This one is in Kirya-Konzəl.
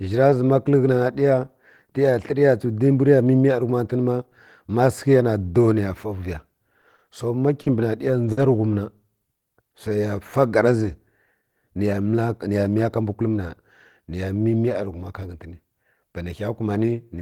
zhi ra zǝma tli riya tsu di mbwi riya mi miya ˈyarughuma ka ghǝntǝni ma, ma sǝghǝ ya na do niya fa vǝya so ma ki mbǝ naɗiya ndza ki mbǝ ghum na wsai ya fa ˈgara zi niya miya ka mbwu kulum na niya mi miya ˈyarughuma ka ghǝtǝni panai kha kumani nǝ